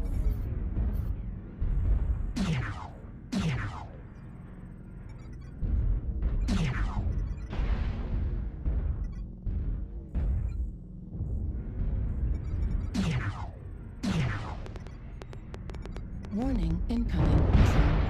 Warning incoming missile.